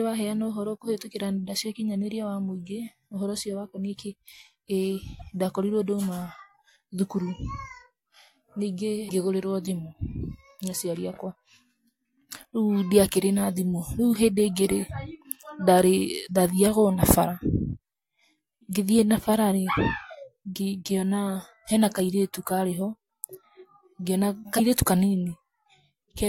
waheana ũhoro kũhĩtũkĩra nenda cia ũkinyanĩria wa mũingĩ? ũhoro ũcio wakoniĩ kĩĩ? ĩĩ ndakorirwo ndauma thukuru, ningĩ ngĩgũrĩrwo thimũ, nĩ aciari akwa, rĩu ndiakĩrĩ na thimũ, rĩu hĩndĩ ĩngĩ rĩ, ndarĩ, ndathiaga ona bara, ngĩhiĩ na bara rĩ, ngĩ ngĩona, hena kairĩtu karĩ ho, ngĩona, kairĩtu kanini,